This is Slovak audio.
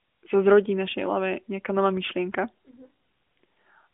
sa zrodí v našej hlave nejaká nová myšlienka. Mhm.